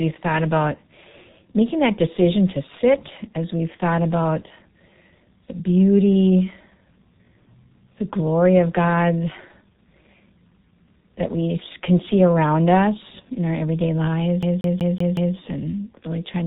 we've thought about making that decision to sit, as we've thought about the beauty, the glory of God that we can see around us in our everyday lives, and really trying